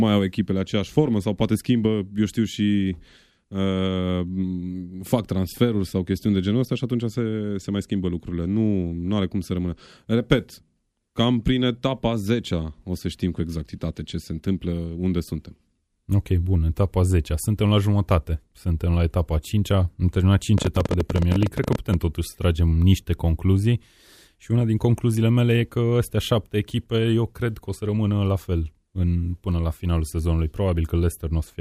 mai au echipele aceeași formă sau poate schimbă, eu știu, și Uh, fac transferuri sau chestiuni de genul ăsta și atunci se, se mai schimbă lucrurile. Nu, nu are cum să rămână. Repet, cam prin etapa 10 o să știm cu exactitate ce se întâmplă, unde suntem. Ok, bun, etapa 10 Suntem la jumătate. Suntem la etapa 5 Am terminat 5 etape de Premier League. Cred că putem totuși să tragem niște concluzii. Și una din concluziile mele e că astea șapte echipe, eu cred că o să rămână la fel în, până la finalul sezonului. Probabil că Leicester nu o să fie